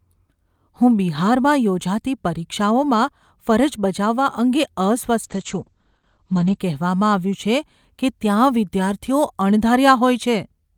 હું બિહારમાં યોજાતી પરીક્ષાઓમાં ફરજ બજાવવા અંગે અસ્વસ્થ છું. મને કહેવામાં આવ્યું છે કે ત્યાં વિદ્યાર્થીઓ અણધાર્યા હોય છે.